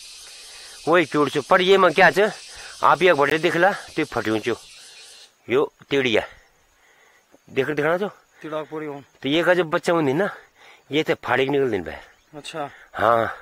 वही क्यूट चो पर ये मैं क्या चो आप एक बटे ला तो फट्यू चो यो टेड़िया देख दिखा जो तिड़ाक तो ये का जो बच्चा होंगे ना ये थे फाड़ी निकल दिन बाहर अच्छा हाँ